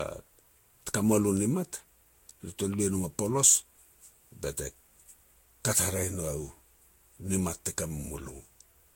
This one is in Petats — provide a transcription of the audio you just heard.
te ka me moa lo ni mat, le tuan lu e nom a polos, bete kat haraeh nou nimat te ka me mulo.